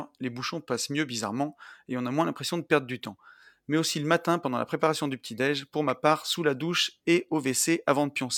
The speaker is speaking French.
les bouchons passent mieux bizarrement et on a moins l'impression de perdre du temps. Mais aussi le matin pendant la préparation du petit-déj, pour ma part, sous la douche et au WC avant de pioncer.